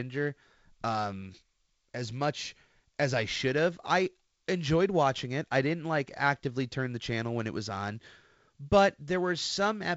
Ginger um, as much as I should have. I, enjoyed watching it. I didn't like actively turn the channel when it was on, but there were some